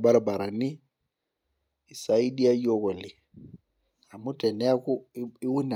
baribarani naa isaidiaya iyiok oleng' amu teneeku iun